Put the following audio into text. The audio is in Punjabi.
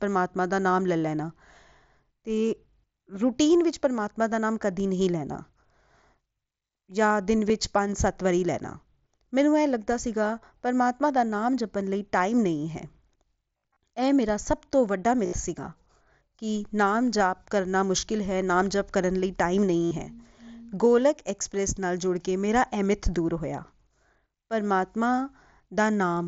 ਪਰਮਾਤਮਾ ਦਾ ਨਾਮ ਲੈ ਲੈਣਾ ਤੇ ਰੂਟੀਨ ਵਿੱਚ ਪਰਮਾਤਮਾ ਦਾ ਨਾਮ ਕਦੀ ਨਹੀਂ ਲੈਣਾ ਜਾਂ ਦਿਨ ਵਿੱਚ 5-7 ਵਾਰੀ ਲੈਣਾ ਮੈਨੂੰ ਇਹ ਲੱਗਦਾ ਸੀਗਾ ਪਰਮਾਤਮਾ ਦਾ ਨਾਮ ਜਪਣ ਲਈ ਟਾਈਮ ਨਹੀਂ ਹੈ ਇਹ ਮੇਰਾ ਸਭ ਤੋਂ ਵੱਡਾ ਮਿੱਥ ਸੀਗਾ ਕਿ ਨਾਮ ਜਾਪ ਕਰਨਾ ਮੁਸ਼ਕਿਲ ਹੈ ਨਾਮ ਜਪ ਕਰਨ ਲਈ ਟਾਈਮ ਨਹੀਂ ਹੈ ਗੋਲਕ ਐਕਸਪ੍ਰੈਸ ਨਾਲ ਜੁੜ ਕੇ ਮੇਰਾ ਇਹ ਮਿੱਥ ਦੂਰ ਹੋਇਆ ਪਰਮਾਤਮਾ ਦਾ ਨਾਮ